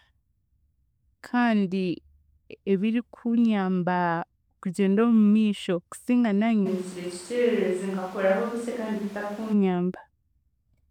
kandi ebirikunyamba kugyenda omumiisho kusinga naanyimukire kikyererezi nkakorahobikye kandi bitakunyamba.